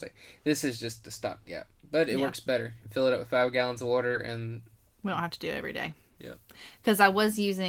tank. This is just a stopgap, but it yeah. works better. Fill it up with five gallons of water, and we don't have to do it every day. Yeah. Because I was using